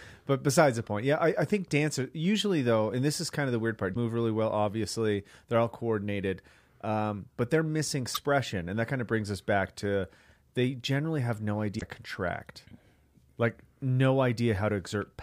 but besides the point, yeah, I, I think dancers usually though, and this is kind of the weird part. move really well. Obviously, they're all coordinated, um, but they're missing expression, and that kind of brings us back to they generally have no idea to contract, like no idea how to exert